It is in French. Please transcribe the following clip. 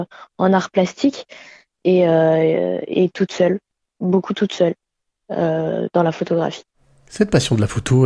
en art plastique et, toute seule, beaucoup toute seule, dans la photographie. Cette passion de la photo,